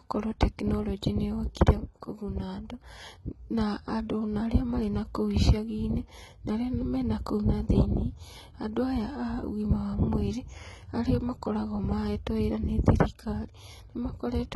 gũkorwo tekinoronjĩ nĩyokire kũguna andũ. Na andũ ona arĩa marĩ na kũu icaginĩ na arĩa mena kũu thĩinĩ, andũ aya a ugima wa mwĩrĩ arĩa makoragwo mahetwo wĩra nĩ thirikari nĩ makoretwo